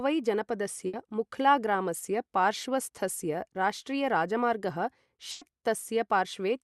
जनपदस्य मुख्ला ग्रामस्य पार्श्वस्थस्य राष्ट्रिय राजमार्गः षट् तस्य पार्श्वे